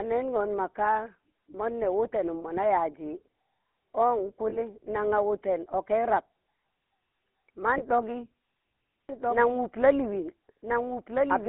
nengon ma ka, mon ne wutenum mo na yaaji, o n'kulli nan ga wuten okei rab, man ɗogi nan wup la'liin a